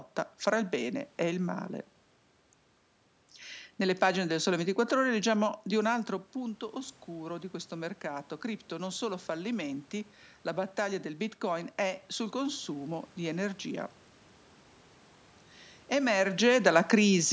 lotta fra il bene e il male. Nelle pagine del Sole 24 Ore leggiamo di un altro punto oscuro di questo mercato. Cripto non solo fallimenti, la battaglia del Bitcoin è sul consumo di energia. Emerge dalla crisi